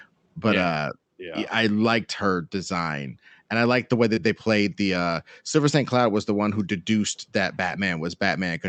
But yeah. uh yeah. I liked her design and I like the way that they played the uh, Silver St. Cloud was the one who deduced that Batman was Batman because